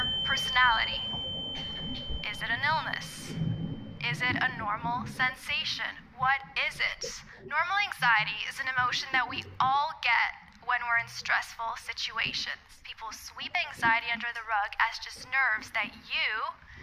personality? Is it an illness? Is it a normal sensation? What is it? Normal anxiety is an emotion that we all get when we're in stressful situations. People sweep anxiety under the rug as just nerves that you